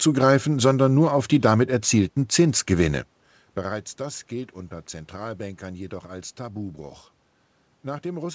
zuzugreifen, sondern nur auf die damit erzielten Zinsgewinne. Bereits das gilt unter Zentralbankern jedoch als Tabubruch. Nach dem